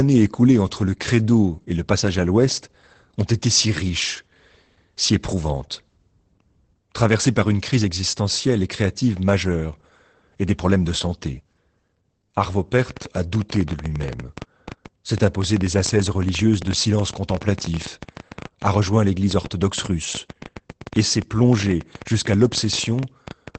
années écoulées entre le credo et le passage à l'ouest ont été si riches, si éprouvantes. Traversées par une crise existentielle et créative majeure, et des problèmes de santé, Arvo Pärt a douté de lui-même, s'est imposé des assaises religieuses de silence contemplatif, a rejoint l'Église orthodoxe russe, et s'est plongé jusqu'à l'obsession